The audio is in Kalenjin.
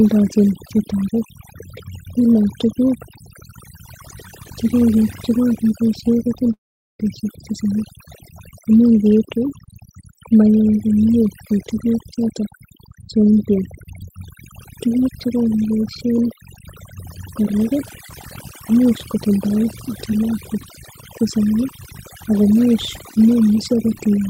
koaldochin chito age. Nguno tuguk che kogeboisie kotindo shidaishek che chang amun ngeitu komayae komye kou tuguk choto che mpya Tuguk che kogeboisie kora koimuch kotindo hitilafu che chang. Ago imuch komemuchi agot iyat